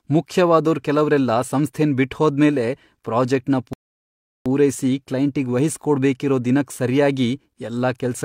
ಮುಖ್ಯವಾದೋರ್ ಕೆಲವ್ರೆಲ್ಲ ಸಂಸ್ಥೆನ್ ಬಿಟ್ಹೋದ್ಮೇಲೆ ಪ್ರಾಜೆಕ್ಟ್ನ ಪೂರೈಸಿ ಕ್ಲೈಂಟಿಗ್ ವಹಿಸ್ಕೊಡ್ಬೇಕಿರೋ ದಿನಕ್ ಸರ್ಯಾಗಿ ಎಲ್ಲ